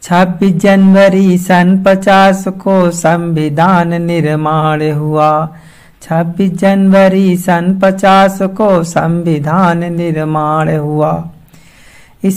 छब्बीस जनवरी सन पचास को संविधान निर्माण हुआ छब्बीस जनवरी सन पचास को संविधान निर्माण हुआ इस